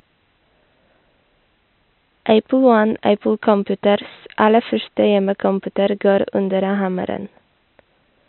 Apple 1, Apple Computers' aller første hjemmecomputer, går under hammeren.